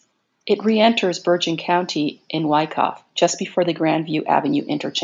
It re-enters Bergen County in Wyckoff, just before the Grandview Avenue interchange.